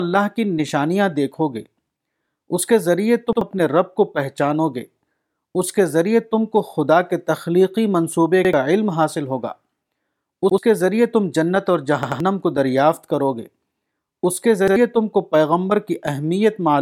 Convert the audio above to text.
اللہ کی نشانیاں دیکھو گے اس کے ذریعے تم اپنے رب کو پہچانو گے اس کے ذریعے تم کو خدا کے تخلیقی منصوبے کا علم حاصل ہوگا اس کے ذریعے تم جنت اور جہنم کو دریافت کرو گے اس کے ذریعے تم کو پیغمبر کی اہمیت